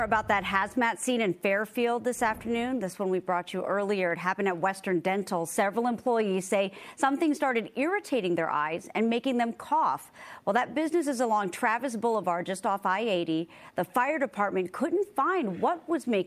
about that hazmat scene in Fairfield this afternoon. This one we brought you earlier. It happened at Western Dental. Several employees say something started irritating their eyes and making them cough. Well, that business is along Travis Boulevard, just off I-80. The fire department couldn't find what was making